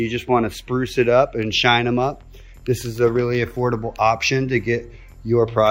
you just want to spruce it up and shine them up, this is a really affordable option to get your